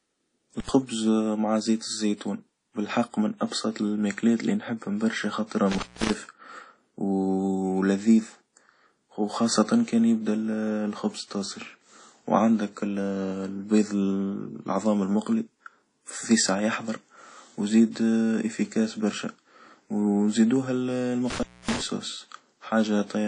الخبز مع زيت الزيتون بالحق من أبسط الماكلات اللي نحبهم برشا خاطر هم خفاف أو لذيذ وخاصة كان يبدا الخبز طازج، وعندك البيظ العظام المقلي ذي ساعة يحضر و زيد في كاس برشا وزيدوها المكرونة بالصوص حاجة طيبة